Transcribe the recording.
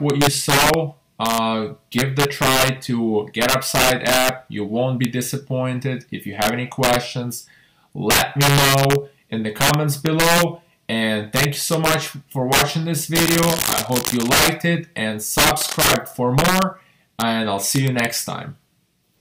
what you saw, uh, give the try to Get Upside app. You won't be disappointed. If you have any questions, let me know in the comments below. And thank you so much for watching this video. I hope you liked it and subscribe for more. And I'll see you next time.